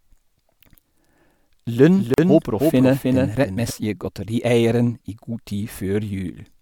Lund håper å finne den rettmessige godterieieren i god tid før jul.